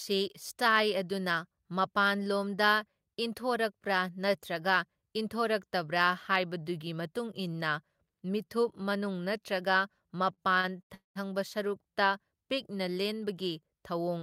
ꯑꯁꯤ ꯁ꯭ꯇꯥꯏ ꯑꯗꯨꯅ ꯃꯄꯥꯟꯂꯣꯝꯗ ꯏꯟꯊꯣꯔꯛꯄ꯭ꯔꯥ ꯅꯠꯇ꯭ꯔꯒ ꯏꯟꯊꯣꯔꯛꯇꯕ꯭ꯔꯥ ꯍꯥꯏꯕꯗꯨꯒꯤ ꯃꯇꯨꯡ ꯏꯟꯅ ꯃꯤꯠꯊꯨꯞ ꯃꯅꯨꯡ ꯅꯠꯇ꯭ꯔꯒ ꯃꯄꯥꯟ ꯊꯪꯕ ꯁꯔꯨꯛꯇ ꯄꯤꯛꯅ ꯂꯦꯟꯕꯒꯤ ꯊꯧꯑꯣꯡ